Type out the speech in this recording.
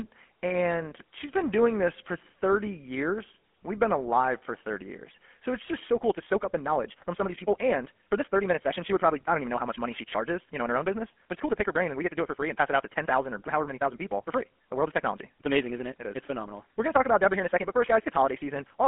and she's been doing this for 30 years. We've been alive for 30 years. So it's just so cool to soak up the knowledge from some of these people. And for this 30 minute session, she would probably, I don't even know how much money she charges, you know, in her own business. But it's cool to pick her brain and we get to do it for free and pass it out to 10,000 or however many thousand people for free. The world of technology. It's amazing, isn't it? It is. It's phenomenal. We're going to talk about Deborah here in a second, but first, guys, it's holiday season. All